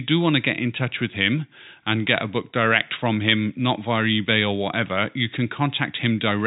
do want to get in touch with him and get a book direct from him, not via eBay or whatever, you can contact him direct